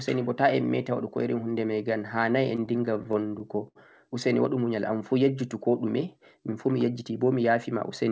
useni bo ta en me'ta waɗugo irin huunde may ngam, ha'nay en dinnga bonndugo, useni waɗu muyal amfu yejjutu ko ɗume, min fu mi yejjiti bo mi ya'fi ma, useni